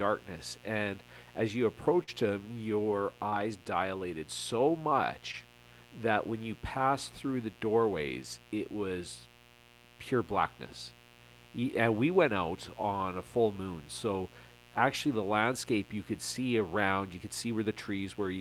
darkness. And as you approached them, your eyes dilated so much that when you passed through the doorways, it was pure blackness. And we went out on a full moon, so actually the landscape you could see around. You could see where the trees were. You